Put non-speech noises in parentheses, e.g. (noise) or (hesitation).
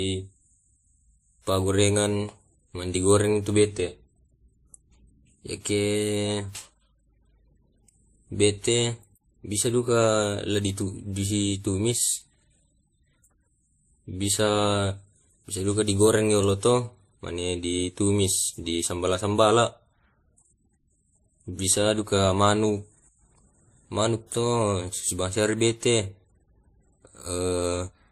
pa gorengan man di goreng tu bete yake (hesitation) bete bisa duka le di tu ditumis bisa bisa duka di gorengi iyolo to mane di tumis disambala sambala bisa duka manu manuk to sisibawa bete. (hesitation) (unintelligible)